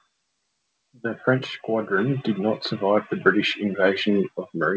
The French squadron did not survive the British invasion of